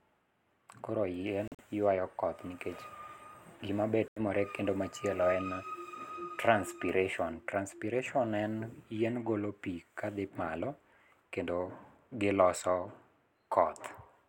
Koro yien ywayo koth nikech gima be timore kendo machielo kendo en transpiration, transpiration en yien golo pii kadhi malo kendo giloso koth.